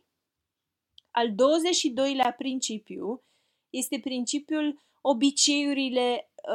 Al 22-lea principiu este principiul obiceiurile,